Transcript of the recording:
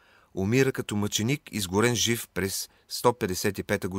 умира като мъченик, изгорен жив през 155